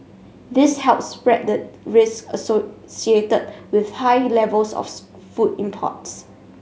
this helps spread the risks associated with high levels of food imports